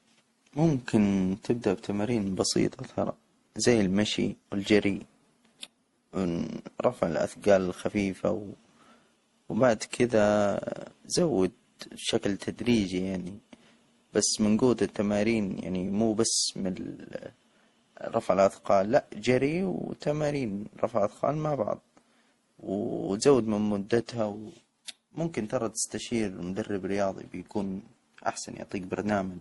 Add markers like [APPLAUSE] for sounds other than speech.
ممكن تبدأ بتمارين بسيطة، ترى زي المشي والجري. [HESITATION] من رفع الأثجال الخفيفة وبعد كدا زود بشكل تدريجي يعني بس من جوة التمارين يعني مو بس من ال [HESITATION] رفع الأثقال لأ جري وتمارين رفع أثقال مع بعض و زود من مدتها، و ممكن ترى تستشير مدرب رياضي بيكون أحسن، يعطيك برنامج.